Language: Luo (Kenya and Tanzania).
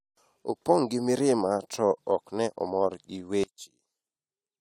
opong' gi mirima to ok ne omor gi weche